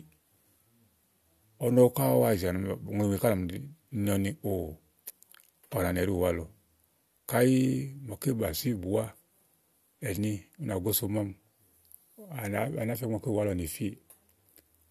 elì.ɔnɔ kà wa ìyìzà lée ùŋò wèe kà nà mi nɔ ni òó ɔwɛ àani ɖi ùwà lɔ. Kayi igbɔké, bà si ùwà ɛ̀ni ùgo so àmi à nà fía ɔku maké ùwà lɔ nefíi,